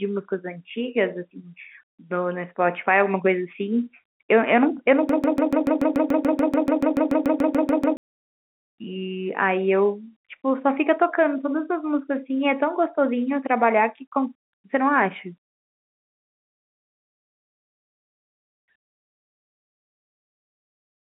de músicas antigas, assim, do, no Spotify, alguma coisa assim, eu, eu não, eu não E aí eu, tipo, só fica tocando todas as músicas assim. E é tão gostosinho trabalhar que com- você não acha?